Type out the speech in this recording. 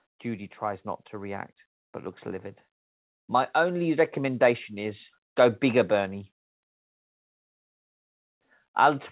Judy tries not to react, but looks livid. My only recommendation is go bigger, Bernie. I'll